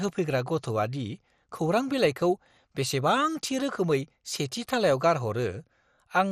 होफैग्रा गथ'आदि खौरां बिलाइखौ बेसेबां थि रोखोमै सेथि थालायाव गारहरो, आं